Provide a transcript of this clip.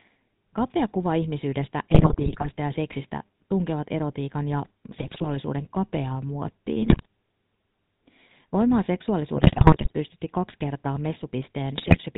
Kapea kuva ihmisyydestä, erotiikasta ja seksistä tunkevat erotiikan ja seksuaalisuuden kapeaan muottiin. Voimaa seksuaalisuudesta hanke pystytti kaksi kertaa messupisteen Sexhibition